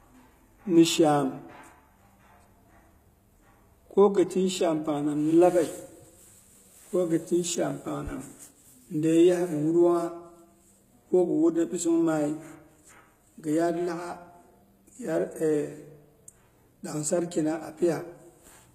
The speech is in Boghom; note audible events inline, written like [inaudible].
ni shaam. Kogi tɨi shaam pangnam ni labei kogɨ tɨi shaam pang nam bde yiya gɨ wur wangha, ko gɨ wud bisung mai gɨ yaad nakgha, gɨ yad [hesitation] dangsarkina apiya